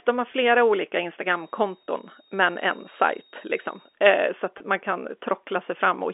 De har flera olika Instagram-konton, men en sajt. Liksom. Eh, så att man kan trockla sig fram och